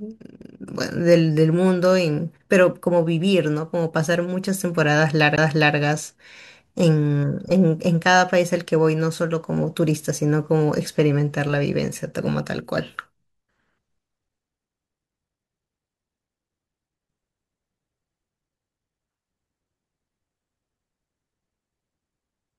bueno, del, del mundo, en- pero como vivir, ¿no? Como pasar muchas temporadas largas en, en, en cada país al que voy, no solo como turista, sino como experimentar la vivencia ta- como tal cual.